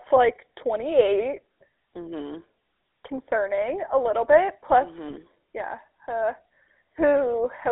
like 28. Mm-hmm. Concerning a little bit. Plus, mm-hmm. yeah. Uh, who?